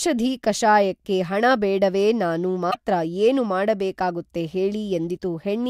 ಔಷಧಿ ಕಷಾಯಕ್ಕೇ ಹಣಬೇಡವೇ ನಾನು ಮಾತ್ರ ಏನು ಮಾಡೋಕಾಗುತ್ತೆ ಹೇಳಿ ಎಂದಿತು ಹೆಣ್ಣಿನ